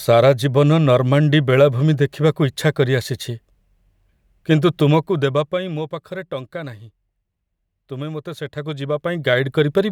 ସାରା ଜୀବନ ନର୍ମାଣ୍ଡି ବେଳାଭୂମି ଦେଖିବାକୁ ଇଚ୍ଛା କରିଆସିଛି, କିନ୍ତୁ ତୁମକୁ ଦେବା ପାଇଁ ମୋ ପାଖରେ ଟଙ୍କା ନାହିଁ, ତୁମେ ମୋତେ ସେଠାକୁ ଯିବା ପାଇଁ ଗାଇଡ କରିପାରିବ?